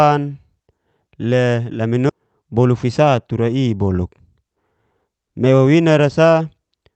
baban le laminora bolu fisa tura'i bolok, me wawinara sa